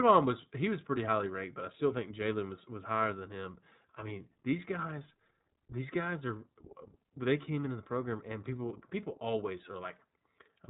Travon was he was pretty highly ranked, but I still think Jalen was, was higher than him. I mean, these guys, these guys are they came into the program and people people always are like, I